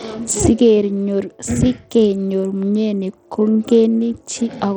Sikenyor mnyeni kongeni chi